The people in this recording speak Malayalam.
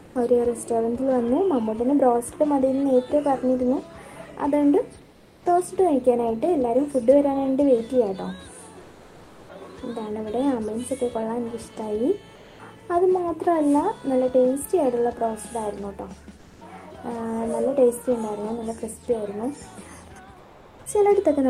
ഒരു റെസ്റ്റോറൻറ്റിൽ വന്നു മമ്മൂട്ടിന് ബ്രോസ്റ്റ് മതിയെന്ന് നേരത്തെ പറഞ്ഞിരുന്നു അതുകൊണ്ട് ബ്രോസ്റ്റ് കഴിക്കാനായിട്ട് എല്ലാവരും ഫുഡ് വരാനായിട്ട് വെയിറ്റ് ചെയ്യാം കേട്ടോ ഇതാണ് ഇവിടെ ആംബുലൻസ് ഒക്കെ കൊള്ളാൻ എനിക്കിഷ്ടമായി അത് മാത്രമല്ല നല്ല ടേസ്റ്റി ആയിട്ടുള്ള പ്രോസഡ് കേട്ടോ നല്ല ടേസ്റ്റി ഉണ്ടായിരുന്നു നല്ല ക്രിസ്പി ആയിരുന്നു ചിലയിടത്തൊക്കെ